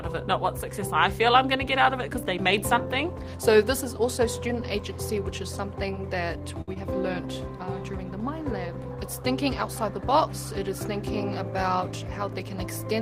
of it, not what success I feel I'm going to get out of it because they made something. So this is also student agency, which is something that we have learnt uh, during the Mind Lab it's thinking outside the box, it is thinking about how they can extend